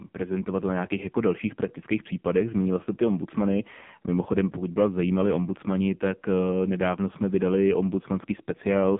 prezentovat o nějakých jako dalších praktických případech. Zmínila jste ty ombudsmany. Mimochodem, pokud vás zajímali ombudsmani, tak uh, nedávno jsme vydali ombudsmanský speciál